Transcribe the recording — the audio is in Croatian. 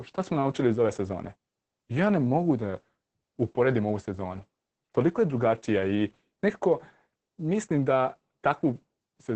šta smo naučili iz ove sezone. Ja ne mogu da uporedim ovu sezonu. Toliko je drugačija i nekako mislim da takvu